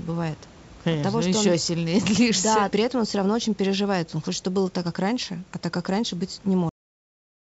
бывает, Конечно, от того, что еще он... сильнее злишься. Да, при этом он все равно очень переживает. Он хочет, чтобы было так, как раньше, а так, как раньше, быть не может.